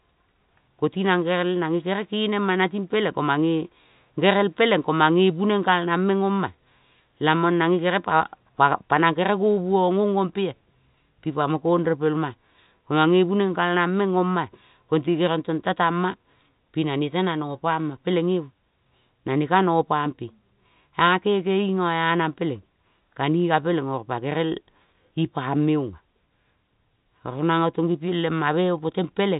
Ko ti nang gerel nange gerel kenema nating pelenge gerel ko mange bunengkal nang meng ong ma ea. Lamong nang nge pa nang gerel nguong ong ompea pipamokong repelmaea komange buneng kal nang mengongmea. Kong te kenongtong neta tansma pina neta nanopangma peleng ewo na ne ka nopangmpe. Ea kekeing kong ea nang peleng. Kaninga peleng ipa gerel paneme ongea. Oro nongo tong ngepieng lemame opoteng peleng.